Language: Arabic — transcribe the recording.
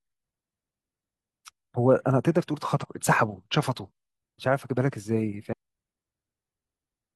هو انا تقدر تقول اتخطفوا اتسحبوا اتشفطوا مش عارف اجيبها لك ازاي